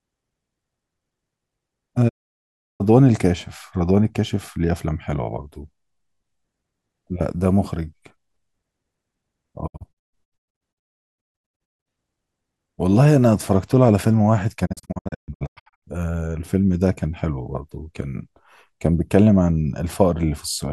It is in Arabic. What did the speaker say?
آه، رضوان الكاشف رضوان الكاشف ليه افلام حلوة برضو لا ده مخرج اه والله انا اتفرجت له على فيلم واحد كان اسمه عرق البلح آه، الفيلم ده كان حلو برضه كان كان بيتكلم عن الفقر اللي في الصعيد